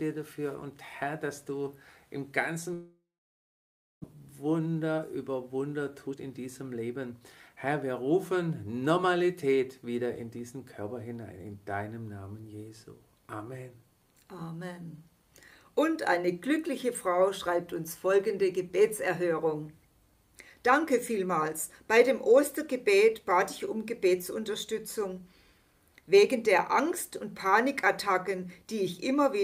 dir dafür und Herr, dass du im ganzen Wunder über Wunder tust in diesem Leben. Herr, wir rufen Normalität wieder in diesen Körper hinein, in deinem Namen Jesu. Amen. Amen. Und eine glückliche Frau schreibt uns folgende Gebetserhörung. Danke vielmals. Bei dem Ostergebet bat ich um Gebetsunterstützung. Wegen der Angst- und Panikattacken, die ich immer wieder